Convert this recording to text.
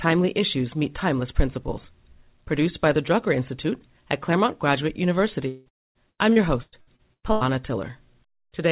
timely issues meet timeless principles. Produced by the Drucker Institute at Claremont Graduate University. I'm your host, Palana Tiller. Today